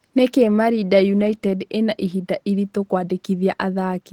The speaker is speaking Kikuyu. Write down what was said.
Nĩkĩĩ Marinda United ĩna ihinda rĩritũ kũandĩkithia athaki?